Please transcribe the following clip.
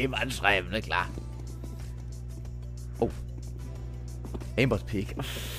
eben anschreiben, ne? klar. Oh. Aimbot-Peak.